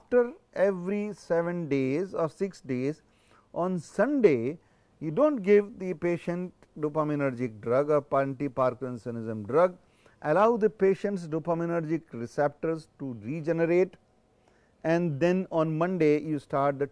after every 7 days or 6 days on Sunday, you do not give the patient dopaminergic drug or anti-Parkinsonism drug, allow the patient's dopaminergic receptors to regenerate and then on Monday you start the